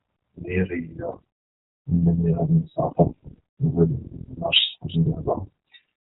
ندير هي نني غادي نسافر وغادي نمارس الرياضه